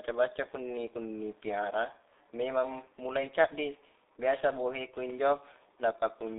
baca-baca kunni-kunni piara memang mulai caddi, biasa boheku injo napakunjo